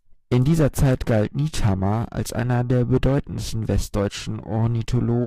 In dieser Zeit galt Niethammer als einer der bedeutendsten westdeutschen Ornithologen.